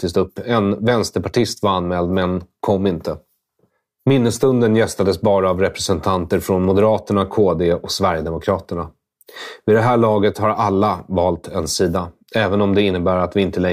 upp. En vänsterpartist var anmäld, men kom inte. Minnesstunden gästades bara av representanter från Moderaterna, KD och Sverigedemokraterna. Vid det här laget har alla valt en sida, även om det innebär att vi inte